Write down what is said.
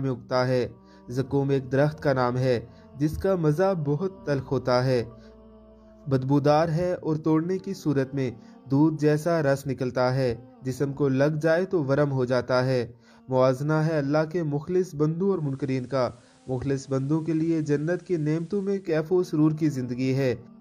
में उगता है जकूम एक दरख्त का नाम है जिसका मज़ा बहुत तलख होता है बदबूदार है और तोड़ने की सूरत में दूध जैसा रस निकलता है जिसम को लग जाए तो वरम हो जाता है मुजना है अल्लाह के मुखलिस बंदू और मुनकरीन का मुखलिस बंदू के लिए जन्नत की नेमतों में कैफो सरूर की ज़िंदगी है